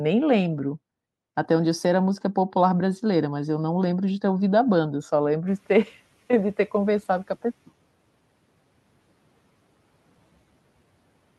nem lembro. Até onde eu sei era música popular brasileira, mas eu não lembro de ter ouvido a banda, eu só lembro de ter, de ter conversado com a pessoa.